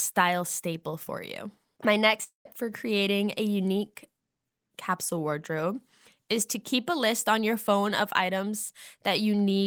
style staple for you. My next tip for creating a unique capsule wardrobe is to keep a list on your phone of items that you need